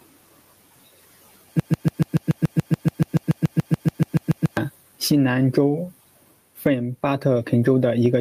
坦西南州份巴特肯州的一个